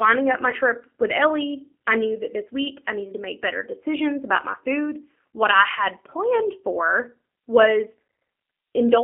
winding up my trip with Ellie, I knew that this week I needed to make better decisions about my food. What I had planned for was